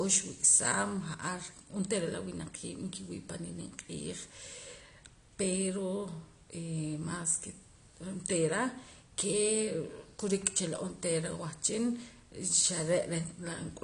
nik'ux wik'saam ja'ar onteera la winaiib' nkiwii' pani nimq'iij pero mas ke onteera kee kurik chila onteera wahchin xare' reh la